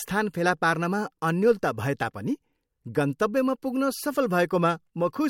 स्थान फेला पार्नमा अन्योलता भएता पनि, गन्तव्यमा पुग्न सफल भएकोमा म